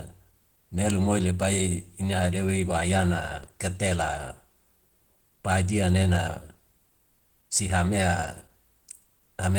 nelu moi lepai ine hade wi wa ayana ketela pa ajia nena si hamea amea